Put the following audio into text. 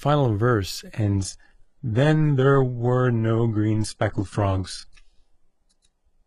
final verse ends Then there were no green speckled frogs.